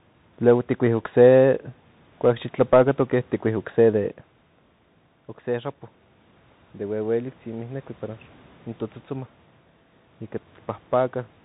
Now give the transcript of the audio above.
luego tikui okse kuak yit tlapakatoke tikui ocse de ocse xapo de huehueliktsi mo inekui para in to totsoma ika tik papaka